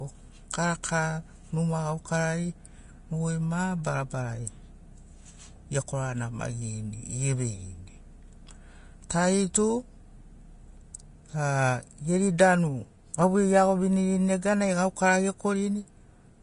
o kara kara numa gaukarari mogeri mabarabarari ekoranamagirini eveirini tari tu a geri danu gauvei eagovinirini neganai gaukara ekorini